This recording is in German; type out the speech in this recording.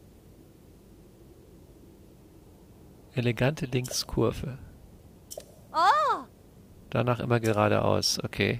Elegante Linkskurve. Danach immer geradeaus, okay.